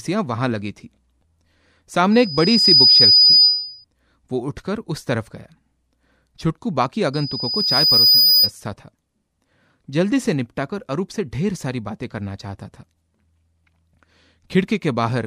कुर्सियां वहां लगी थी सामने एक बड़ी सी बुक शेल्फ थी वो उठकर उस तरफ गया छुटकू बाकी आगंतुकों को चाय परोसने में व्यस्त था जल्दी से निपटाकर अरूप से ढेर सारी बातें करना चाहता था खिड़की के बाहर